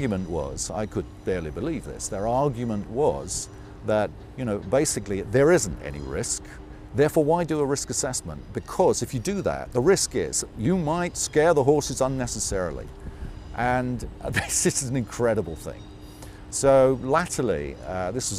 argument was, I could barely believe this, their argument was that, you know, basically there isn't any risk, Therefore, why do a risk assessment? Because if you do that, the risk is you might scare the horses unnecessarily. And this is an incredible thing. So latterly, uh, this was